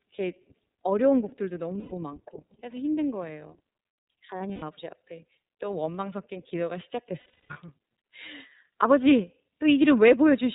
이렇게 어려운 곡들도 너무너무 많고 해서 힘든 거예요. 하나님 아버지 앞에 또 원망 섞인 기도가 시작됐어요. 아버지, 또 이 길을 왜